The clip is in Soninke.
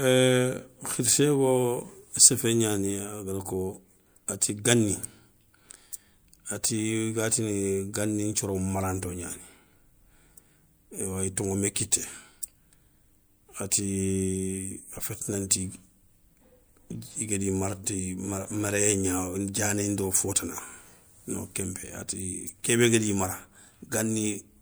khirssé yogo séfé gnani a gada ko ati gani, ati iga tini gani nthioro maranto gnani, éywa i toŋo mé kité ati a féti nanti i gadi mara ti méréyé gna diané ndo fotana, no kénpé ati kébé gadi mara gani